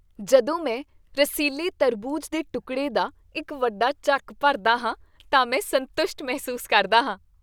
ਜਦੋਂ ਮੈਂ ਰਸੀਲੇ ਤਰਬੂਜ ਦੇ ਟੁਕੜੇ ਦਾ ਇੱਕ ਵੱਡਾ ਚੱਕ ਭਰਦਾ ਹਾਂ ਤਾਂ ਮੈਂ ਸੰਤੁਸ਼ਟ ਮਹਿਸੂਸ ਕਰਦਾ ਹਾਂ।